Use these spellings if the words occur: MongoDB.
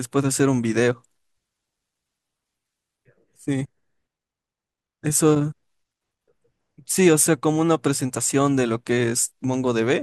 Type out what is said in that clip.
después hacer un video. Sí, eso. Sí, o sea, como una presentación de lo que es MongoDB